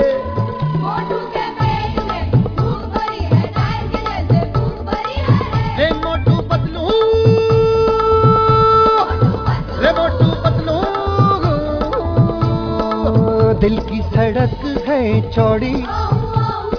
दिल की सड़क है चौड़ी